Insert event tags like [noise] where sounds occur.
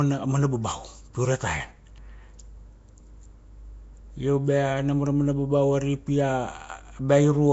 mana, a mana babau pi ure ta en. Io bea nam ra mana babau ari pi [hesitation] ba i rua